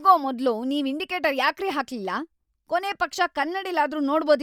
ಮೊದ್ಲು ನೀವ್ ಇಂಡಿಕೇಟರ್ ಯಾಕ್ರೀ ಹಾಕ್ಲಿಲ್ಲ? ಕೊನೇಪಕ್ಷ ಕನ್ನಡಿಲಾದ್ರೂ ನೋಡ್ಬೋದಿತ್ತು